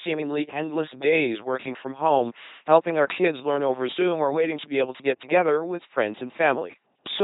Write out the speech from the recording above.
seemingly endless days working from home, helping our kids learn over Zoom, or waiting to be able to get together with friends and family.